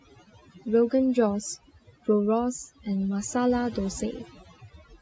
Rogan Josh Gyros and Masala Dosa